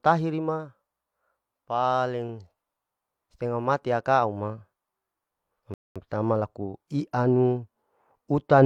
tahi rima paling stenga mati aka uma, yang petama laku ianu, utanu,